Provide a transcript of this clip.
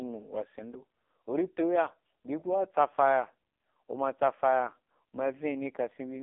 wasando kuka sansan uri te gu ya ku tsa fa naya kuma tsa fa ya kuma di ni kasin bi,